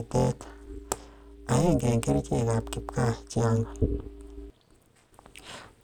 nitet akenge en kerichekab kipkaa chon,